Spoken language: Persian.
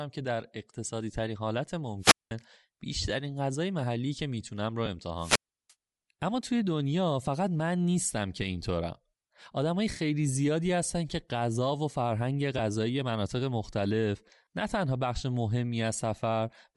که در اقتصادی ترین حالت ممکن بیشترین غذای محلی که میتونم رو امتحان اما توی دنیا فقط من نیستم که اینطورم آدمای خیلی زیادی هستن که غذا و فرهنگ غذایی مناطق مختلف نه تنها بخش مهمی از سفر